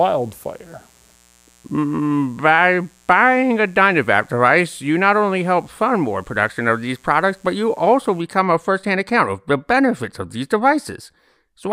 wildfire? Mm, by buying a Dynavap device, you not only help fund more production of these products, but you also become a first hand account of the benefits of these devices. So